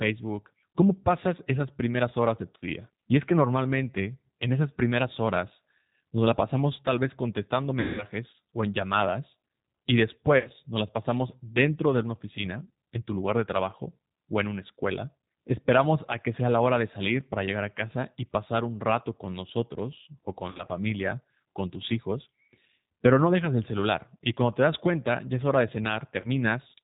Facebook. ¿Cómo pasas esas primeras horas de tu día? Y es que normalmente en esas primeras horas nos la pasamos tal vez contestando mensajes o en llamadas y después nos las pasamos dentro de una oficina, en tu lugar de trabajo o en una escuela. Esperamos a que sea la hora de salir para llegar a casa y pasar un rato con nosotros o con la familia, con tus hijos, pero no dejas el celular y cuando te das cuenta ya es hora de cenar, terminas,